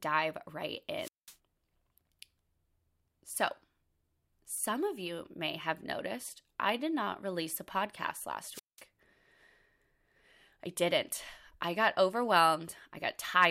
dive right in. So, some of you may have noticed I did not release a podcast last I didn't. I got overwhelmed. I got